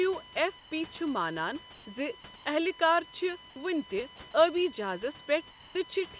F P چھُ مانان زِ اہلکار چھِ وُنہِ تہِ ٲبی جہازَس پٮ۪ٹھ تہٕ چھِ